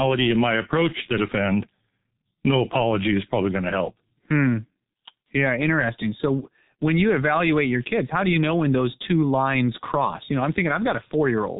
and my approach that offend, no apology is probably going to help. Hmm. Yeah, interesting. So when you evaluate your kids, how do you know when those two lines cross? You know, I'm thinking I've got a four year old,